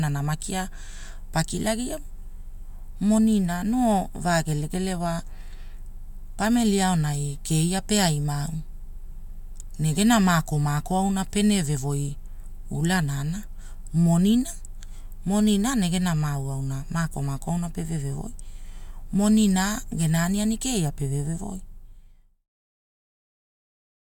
nama kia, pakilagia. Monina noo vagelegele wa, pamili aonai, keia peaiki, ne gena maako maako auna pene vewoi ulana, ulanana, monina. Monina we gena maako maako auna pene vewoi, monina, gena aniani keia pevewoi, monina,